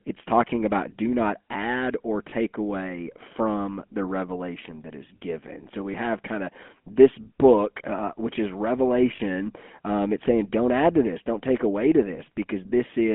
it's talking about do not add or take away from the revelation that is given. So we have kind of this book, uh, which is Revelation. Um, it's saying don't add to this, don't take away to this, because this